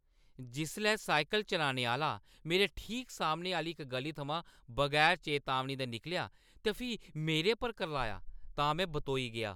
जिसलै साइकल चलाने आह्‌ला मेरे ठीक सामने आह्‌ली इक ग'ली थमां बगैर चेतावनी दे निकलेआ ते फ्ही मेरे पर करलाया तां में बतोई गेआ।